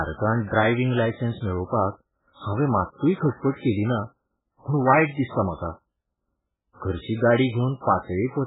भारतांत driving licence मेळोवपाक हांवें मात्तूय खटपट केली ना म्हूण वायट दिसता म्हाका. घरची गाडी घेवन पासयेक